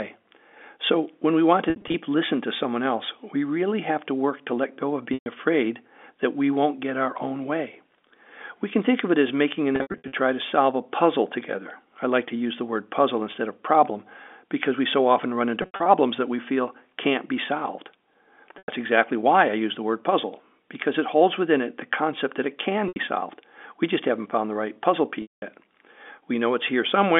way. So, when we want to deep listen to someone else, we really have to work to let go of being afraid that we won't get our own way. We can think of it as making an effort to try to solve a puzzle together. I like to use the word puzzle instead of problem because we so often run into problems that we feel can't be solved. That's exactly why I use the word puzzle because it holds within it the concept that it can be solved. We just haven't found the right puzzle piece yet. We know it's here somewhere,